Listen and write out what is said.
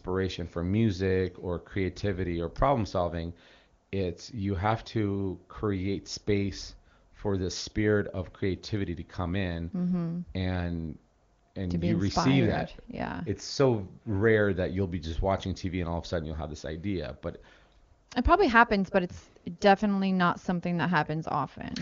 inspiration for music or creativity or problem solving, it's you have to create space for the spirit of creativity to come in mm-hmm. and and you inspired. receive that. Yeah. It's so rare that you'll be just watching TV and all of a sudden you'll have this idea, but it probably happens, but it's definitely not something that happens often.